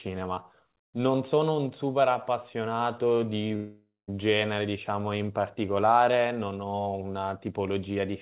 cinema. Non sono un super appassionato di genere, diciamo, in particolare, non ho una tipologia di